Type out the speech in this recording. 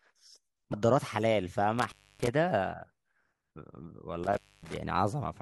مخدرات حلال فاهمه كده والله يعني عظمه